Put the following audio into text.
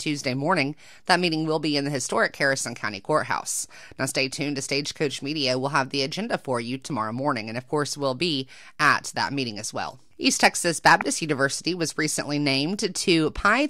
Tuesday morning. That meeting will be in the historic Harrison County Courthouse. Now, stay tuned to Stagecoach Media. We'll have the agenda for you tomorrow morning, and of course, we'll be at that meeting as well. East Texas Baptist University was recently named to Phi